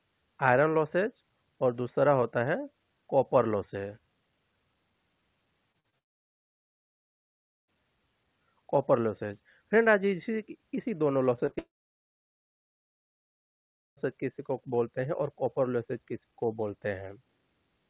iron losses और दूसरा होता है copper losses copper losses friend आज इसी इसी दोनों लॉसेज के लॉसेज किसको बोलते हैं और कॉपर लॉसेज किसको बोलते हैं